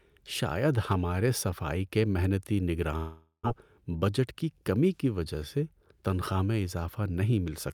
شاید ہمارے صفائی کے محنتی نگران بجٹ کی کمی کی وجہ سے تنخواہ میں اضافہ نہیں مل